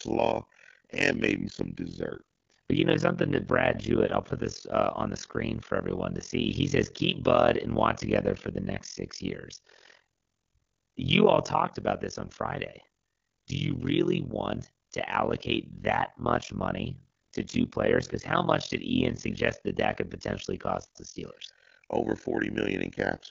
coleslaw, and maybe some dessert. But you know something that Brad Jewett, I'll put this uh, on the screen for everyone to see. He says, "Keep Bud and Watt together for the next six years." You all talked about this on Friday. Do you really want to allocate that much money to two players? Because how much did Ian suggest that that could potentially cost the Steelers? Over forty million in cap